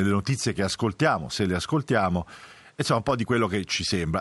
notizie che ascoltiamo, se le ascoltiamo insomma un po' di quello che ci sembra